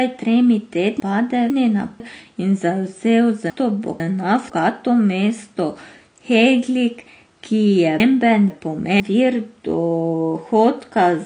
tremi tedni napadel in zavzel z nafto bogato mesto Heglig, ki je pomemben vir dohodka